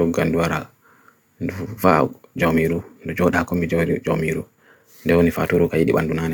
gandwarak nundu faw jomiru, n undu jodakummi jomiru nundu nifaturu kayi dibandunane